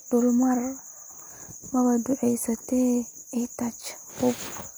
Dulmar mawduuceed EdTech Hub.